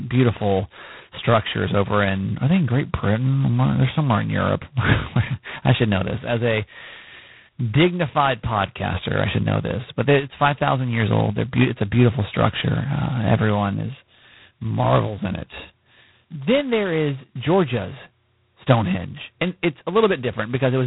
beautiful structures over in are they in Great Britain? They're somewhere in Europe. I should know this as a dignified podcaster. I should know this, but it's five thousand years old. They're be- it's a beautiful structure. Uh, everyone is marvels in it. Then there is Georgia's Stonehenge, and it's a little bit different because it was